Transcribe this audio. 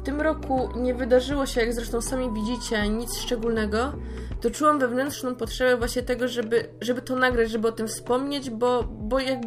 tym roku nie wydarzyło się, jak zresztą sami widzicie, nic szczególnego, to czułam wewnętrzną potrzebę właśnie tego, żeby, żeby to nagrać, żeby o tym wspomnieć, bo, bo jakby